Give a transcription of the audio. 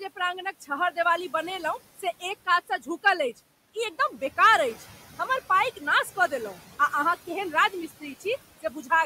जे प्राङ्गणक छहरदेबाली बनेलहुँ से एक कातसँ झुकल अछि, ई एकदम बेकार अछि, हमर पाइक नाश कऽ देलहुँ आ अहाँ केहन राजमिस्त्री छी से बुझा